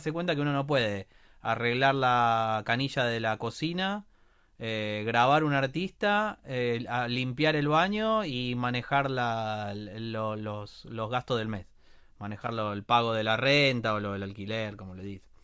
cuenta que uno no puede arreglar la canilla de la cocina, eh, grabar un artista, eh, a- limpiar el baño y manejar la- lo- los, los gastos del mes. Manejar lo- el pago de la renta o lo, el alquiler, como le dice.